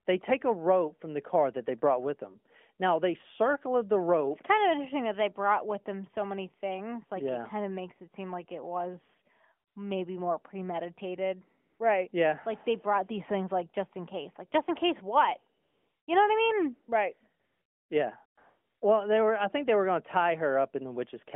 they take a rope from the car that they brought with them. Now they circle the rope. It's kind of interesting that they brought with them so many things. Like yeah. it kind of makes it seem like it was maybe more premeditated Right. Yeah. Like they brought these things like just in case. Like just in case what? You know what I mean? Right. Yeah. Well, they were I think they were going to tie her up in the witch's